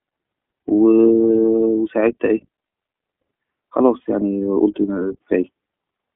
و... وساعدت ايه خلاص يعني قلت كفايه